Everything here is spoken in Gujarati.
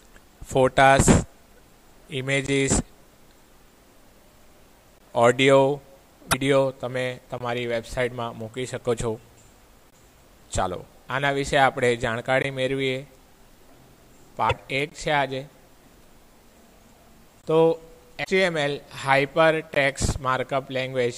ફોટાસ ઇમેજીસ ઓડિયો વિડીયો તમે તમારી વેબસાઇટમાં મૂકી શકો છો ચાલો આના વિશે આપણે જાણકારી મેળવીએ પાર્ટ એક છે આજે તો HTML hyper text markup language